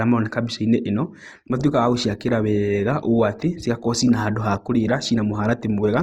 arĩa maroneka mbica-inĩ ĩno, matuĩkaga a gũciakĩra wega ũũ atĩ, cigakorwo atĩ cina handũ ha kũrĩra, cina mũharatĩ mwega